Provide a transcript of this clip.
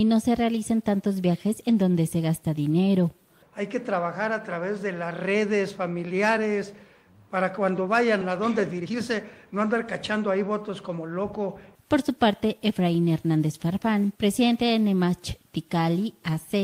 no se realicen tantos viajes en donde se gasta dinero. Hay que trabajar a través de las redes familiares para cuando vayan a dónde dirigirse, no andar cachando ahí votos como loco por su parte, Efraín Hernández Farfán, presidente de Nemach Ticali AC,